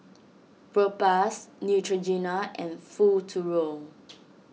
Propass Neutrogena and Futuro